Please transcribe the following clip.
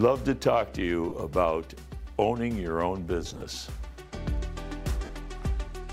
love to talk to you about owning your own business.